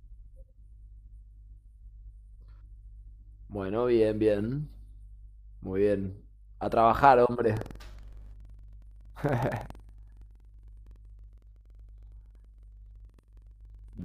Bueno, bien, bien. Muy bien. A trabajar, hombre.